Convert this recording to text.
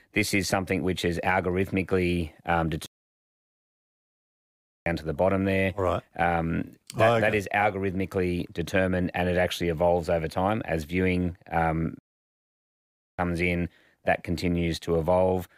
this is something which is algorithmically um, determined down to the bottom there, All right. Um, that, oh, okay. that is algorithmically determined, and it actually evolves over time as viewing, um, comes in, that continues to evolve.